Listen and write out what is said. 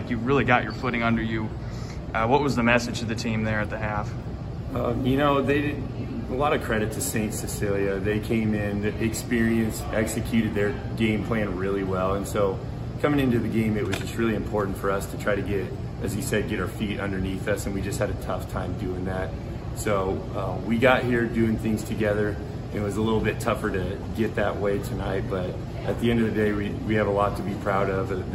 like you really got your footing under you. Uh, what was the message to the team there at the half? Um, you know, they did a lot of credit to St. Cecilia. They came in, experienced, executed their game plan really well. And so coming into the game, it was just really important for us to try to get, as he said, get our feet underneath us, and we just had a tough time doing that. So uh, we got here doing things together. It was a little bit tougher to get that way tonight, but at the end of the day, we, we have a lot to be proud of. Uh,